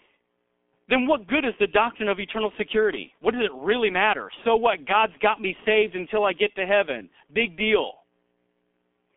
then what good is the doctrine of eternal security? What does it really matter? So what? God's got me saved until I get to heaven. Big deal.